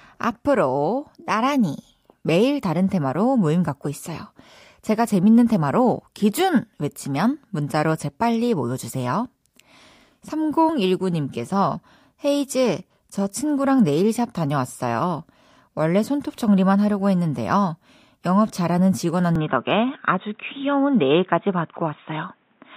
앞으로 나란히 매일 다른 테마로 모임 갖고 있어요. 제가 재밌는 테마로 기준 외치면 문자로 재빨리 모여주세요. 3019님께서 헤이즈, 저 친구랑 네일샵 다녀왔어요. 원래 손톱 정리만 하려고 했는데요. 영업 잘하는 직원 언니 덕에 아주 귀여운 네일까지 받고 왔어요.